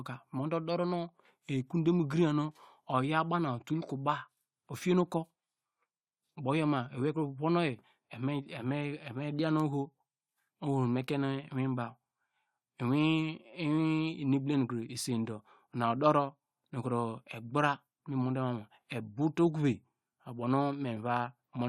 woka odoronu ekonde mu ugrehan nu oyan baw na utul koba otein nu ukun ubow yor ma ewei ekro you oyei evome dian oho evo mekiene iwinba mu iwin num nu igbolmahine nu isen do uduro nu kro egbara mi monte ma mu ebowte okoyi.